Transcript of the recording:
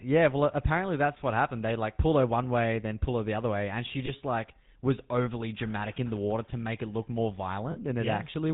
yeah. Well, apparently that's what happened. They like pull her one way, then pull her the other way, and she just like was overly dramatic in the water to make it look more violent than it Yeah. actually